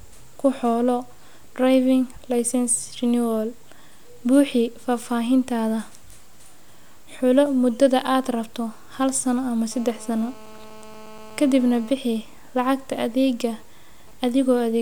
ku xulo driving licence buxi fafahintadha xulo mudadha aad rabto sadax sano kadiib bixi lacagta adhega adhigo